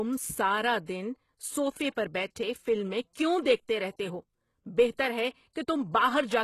تم سارا دن صوفے پر بیٹھے فلمیں کیوں دیکھتے رہتے ہو؟ بہتر ہے کہ تم باہر جا